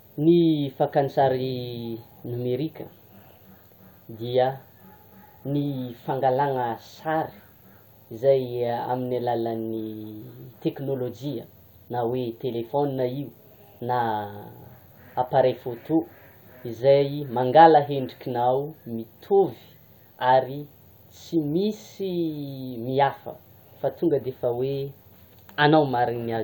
Ny fakan-tsary nomerika dia ny fangalana sary izay amin'ny alalan'ny teknolojia na hoe téléphone io na appareil photo izay mangala endrikinao mitôvy ary tsy misy ny hafa fa tonga defa hoe anao marigny ny